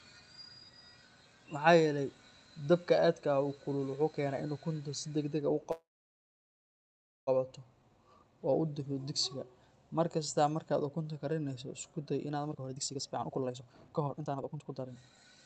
aadka ah oo kulul wuxu kena in ukunta si dagdag ah ogudagto, markas markad ukunta karineyso wa inad si fudud ukukuleyso kahor in aadan kudarin,